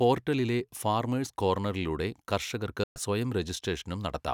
പോർട്ടലിലെ farmers കോർണറിലൂടെ കർഷകർക്ക് സ്വയം രജിസ്ട്രേഷനും നടത്താം.